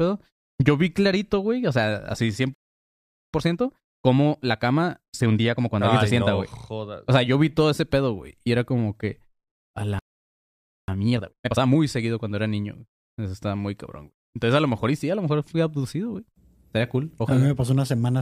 pedo. Yo vi clarito, güey, o sea, así 100%, cómo la cama se hundía como cuando alguien se sienta, güey. o sea, yo vi todo ese pedo, güey. Y era como que, a la mierda, güey. Me pasaba muy seguido cuando era niño. Eso estaba muy cabrón, güey. Entonces a lo mejor y sí, a lo mejor fui abducido, güey. sería cool. Ojalá. A mí me pasó una semana